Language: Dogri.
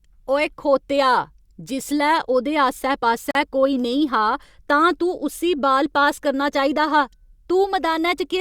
ओए खोतेआ। जिसलै ओह्दे आस्सै पास्सै कोई नेईं हा तां तूं उस्सी बाल पास करना चाहिदा हा। तूं मदानै च